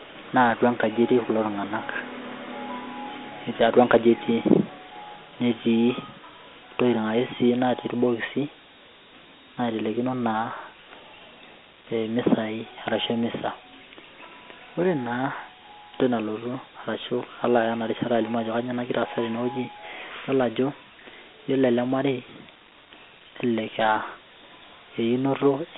na atua enkaji etii kulo tunganak etii atua enkani netii ntokitin natii irbikisi naitelekino emisa ore naa entoki nalotu ashu kalo aya enarishata ajo kanyio nagira aasa tene ifol ajo ore ele marei nelek aa einoto